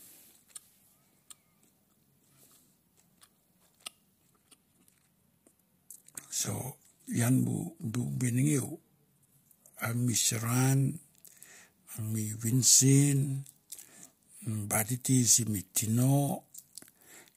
So ian bu benengue, a mi sainan, a mi vin sen, iba titir simi tino